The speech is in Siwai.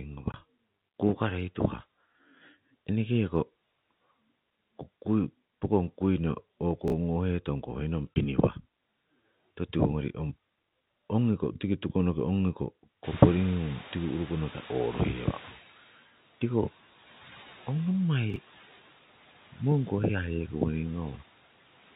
ngawah kukarei tuhah, eneke ko kui pokong kuino, o'ko ngohetong ho nong piniwah, toki tiwongori ong ongi ko tiki tukonoki ongi ko poringugun tiki urukonoki oruhewakong tiko ong nommai mongko hiya hekowoning ngawah,